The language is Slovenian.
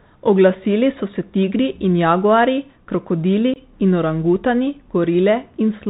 Oglasili so se tigri in jaguarji, krokodili in orangutani, gorile in